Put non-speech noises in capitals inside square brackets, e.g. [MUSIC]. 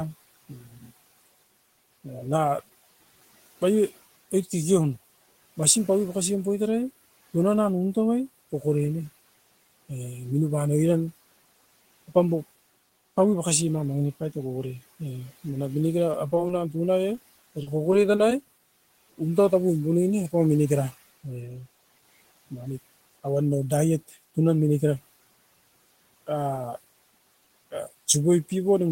[HESITATION] bai'o oit kikion. Masim paui bakasim poit era'i, oi nan an untobai kokore ne e ninu ban oiran apam buk paun u bakasi mam mangi nip ait o kokore. E manap minikera apaun nan tunai e, era koko'i tanai, unta topum bunin ne apaun minekera. E manit, a uan ne dai'it tunan minekera, [HESITATION] da supoip pipo